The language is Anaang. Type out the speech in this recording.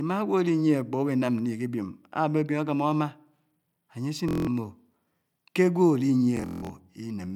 ̣ima! Ágwò álĩ nĩèhè ákògò ábi námfiè ĩkĩ biòm? Ábiò biòm ákè mò ámá? Ányè sin mbò, kè ágwò áli nièhè ákpògò inèmmè